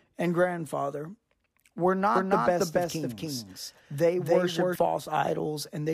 and grandfather were not the best of kings. They worshiped false idols and they